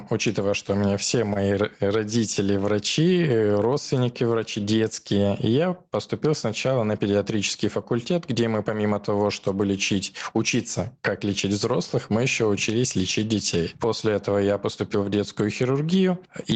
учитывая, что у меня все мои родители врачи, родственники врачи детские, я поступил сначала на педиатрический факультет, где мы помимо того, чтобы лечить, учиться, как лечить взрослых, мы еще учились лечить детей. После этого я поступил в детскую хирургию,